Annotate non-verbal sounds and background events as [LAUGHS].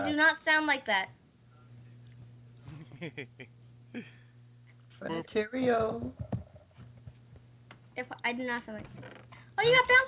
wow. do not sound like that. [LAUGHS] Funiterio. If I did not something. Oh, you got bouncy